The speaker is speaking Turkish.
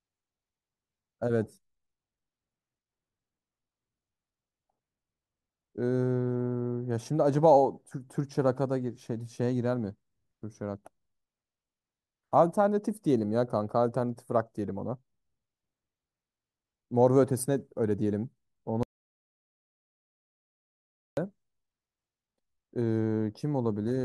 Evet. Ee, ya şimdi acaba o Tür- Türkçe rock'a da gir- şey, şeye girer mi? Türkçe rock. Alternatif diyelim ya kanka. Alternatif rock diyelim ona. Mor ve Ötesi'ne öyle diyelim. Onu, de. Ee, kim